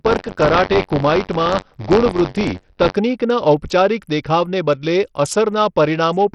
સંપર્ક કરાટે કુમાઈટમાં ગુણ વૃદ્ધિ તકનીકના ઔપચારિક દેખાવને બદલે અસરના પરિણામો